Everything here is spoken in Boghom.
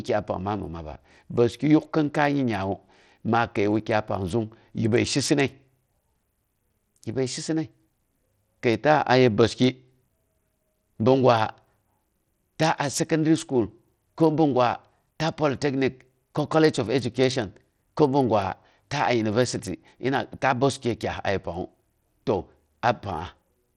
wukgai pang maa nim maba. Bəski yuk kinkai nyinggyewu, məi kəi wukyai pang zung, yibbəi shisɨnni yibbəi shisɨnəi, kaitaa aye bəski, bang gwa ta a secondary school bung kwa ta polytechnic ko college of education ko ɓung gwa ta a university ti ɓas ki kyas a ye pangngu. To, a pangngas,